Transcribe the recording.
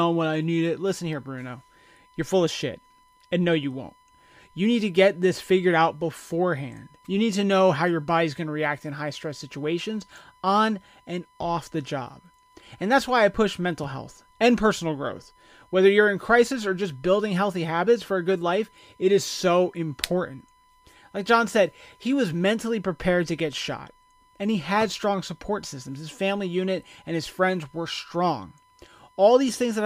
on when I need it. Listen here, Bruno. You're full of shit. And no, you won't. You need to get this figured out beforehand. You need to know how your body's going to react in high stress situations on and off the job. And that's why I push mental health and personal growth. Whether you're in crisis or just building healthy habits for a good life, it is so important. Like John said, he was mentally prepared to get shot, and he had strong support systems. His family unit and his friends were strong. All these things that